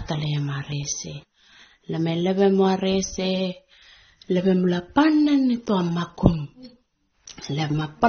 taleiema rese. lam e lebe mou a rese. lebemula pannen nitua makum. lebema